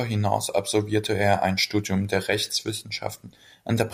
hinaus absolvierte er ein Studium der Rechtswissenschaften an der